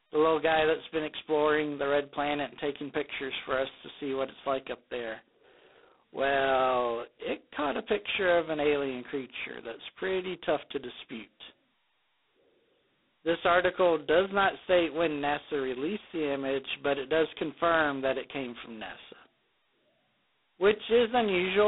the little guy that's been exploring the red planet and taking pictures for us to see what it's like up there. Well, it caught a picture of an alien creature that's pretty tough to dispute. This article does not state when NASA released the image, but it does confirm that it came from NASA. Which is unusual